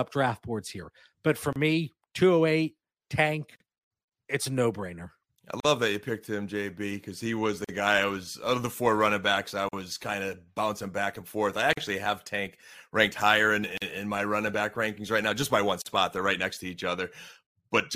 up draft boards here. But for me, 208, Tank. It's a no brainer. I love that you picked him, JB, because he was the guy I was out of the four running backs. I was kind of bouncing back and forth. I actually have Tank ranked higher in, in my running back rankings right now, just by one spot. They're right next to each other, but